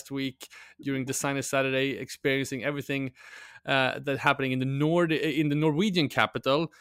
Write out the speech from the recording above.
week during Designer Saturday, experiencing everything uh, that happening in the Nord uh, in the Norwegian capital.